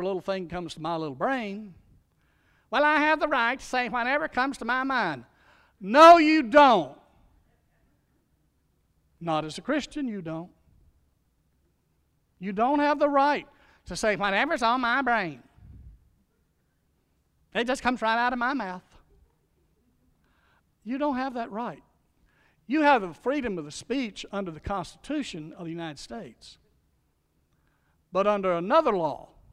little thing comes to my little brain. Well, I have the right to say whatever comes to my mind. No, you don't. Not as a Christian, you don't. You don't have the right to say whatever's on my brain. It just comes right out of my mouth. You don't have that right. You have the freedom of the speech under the Constitution of the United States. But under another law,